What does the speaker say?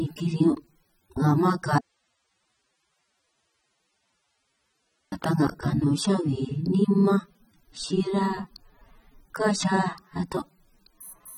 kiriñun nga man kara taj ta'nga kanun xabi niñun man xira kán xihia ato',